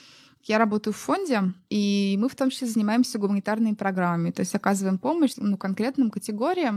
я работаю в фонде, и мы в том числе занимаемся гуманитарными программами, то есть оказываем помощь ну, конкретным категориям.